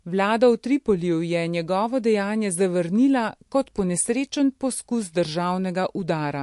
Vlada v Tripoliju je njegovo dejanje zavrnila kot ponesrečen poskus državnega udara.